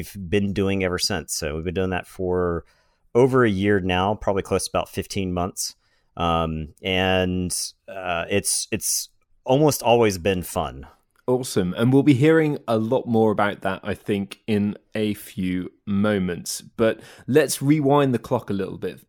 been doing ever since. So we've been doing that for over a year now, probably close to about 15 months. Um, and uh, it's it's almost always been fun. Awesome. And we'll be hearing a lot more about that, I think, in a few moments. But let's rewind the clock a little bit